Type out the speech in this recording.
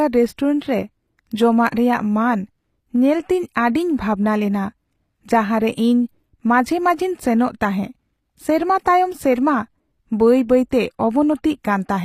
restaurant ᱨᱮ ᱡᱚᱢᱟᱜ ᱨᱮᱭᱟᱜ ᱢᱟᱹᱱ ᱧᱮᱞᱛᱮᱧ ᱟᱹᱰᱤᱧ ᱵᱷᱟᱵᱽᱱᱟ ᱞᱮᱱᱟ, ᱡᱟᱦᱟᱸᱨᱮ ᱤᱧ ᱢᱟᱡᱷᱮ ᱢᱟᱡᱷᱮᱧ ᱥᱮᱱᱚᱜ ᱛᱟᱦᱮᱸ, ᱥᱮᱨᱢᱟ ᱛᱟᱭᱚᱢ ᱥᱮᱨᱢᱟ ᱵᱟᱹᱭ ᱵᱟᱹᱭᱛᱮ ᱚᱵᱚᱱᱚᱛᱤᱜ ᱠᱟᱱ ᱛᱟᱦᱮᱫ